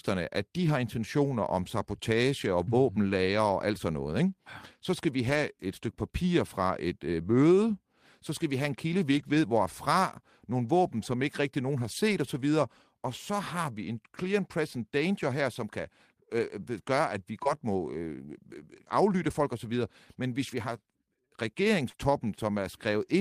at de har intentioner om sabotage og mm. våbenlager og alt sådan noget, ikke? så skal vi have et stykke papir fra et øh, møde, så skal vi have en kilde, vi ikke ved, hvor er fra, nogle våben, som ikke rigtig nogen har set osv., og så har vi en clear and present danger her, som kan øh, gøre, at vi godt må øh, øh aflytte folk osv. Men hvis vi har regeringstoppen, som er skrevet ind